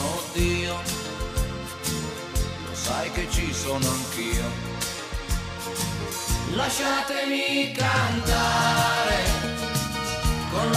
Dio Lo sai che ci sono anch'io Lasciatemi cantare